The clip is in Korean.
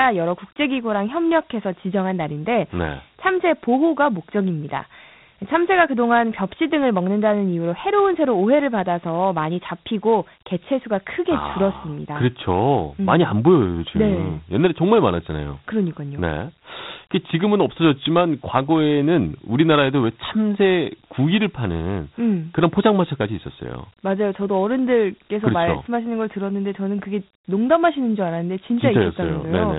여러 국제기구랑 협력해서 지정한 날인데 네. 참새 보호가 목적입니다. 참새가 그동안 벽시 등을 먹는다는 이유로 해로운 새로 오해를 받아서 많이 잡히고 개체 수가 크게 아, 줄었습니다. 그렇죠. 음. 많이 안 보여요, 지금. 네. 옛날에 정말 많았잖아요. 그러니까요. 네. 그 지금은 없어졌지만 과거에는 우리나라에도 왜 참새 구이를 파는 음. 그런 포장마차까지 있었어요. 맞아요. 저도 어른들께서 그렇죠. 말씀하시는 걸 들었는데 저는 그게 농담하시는 줄 알았는데 진짜 있었다면서요.